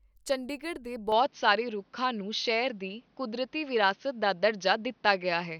ਚੰਡੀਗੜ੍ਹ ਦੇ ਬਹੁਤ ਸਾਰੇ ਰੁੱਖਾਂ ਨੂੰ ਸ਼ਹਿਰ ਦੀ ਕੁਦਰਤੀ ਵਿਰਾਸਤ ਦਾ ਦਰਜਾ ਦਿੱਤਾ ਗਿਆ ਹੈ।